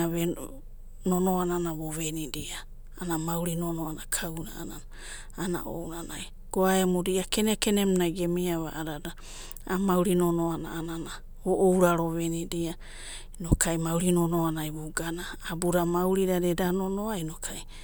nonoa'nana vo venidia, ana mauri nonoana kauna'anana, ana ounanai goaemuda ia keneken munai gemiava a'adada, a'a mauri nono'ana vo ouraro venidia, inokai ai mauri nonoanai vu gana, abuda mauridada eda nonoa unokai